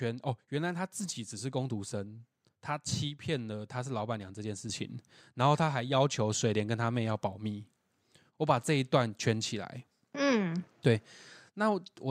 圈，哦，原来他自己只是工读生，他欺骗了他是老板娘这件事情，然后他还要求水莲跟他妹要保密，我把这一段圈起来。嗯，对。那我